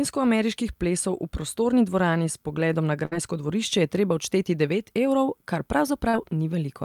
latinskoameriških plesov v prostorni dvorani s pogledom na grajsko dvorišče je treba odšteti devet evrov, kar pravzaprav ni veliko.